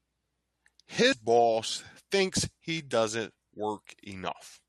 His boss thinks he doesn't work enough.